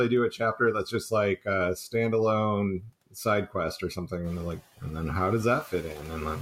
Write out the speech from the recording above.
i do a chapter that's just like a standalone side quest or something and they're like and then how does that fit in and